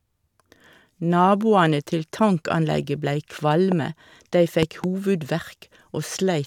Naboane til tankanlegget blei kvalme, dei fekk hovudverk og sleit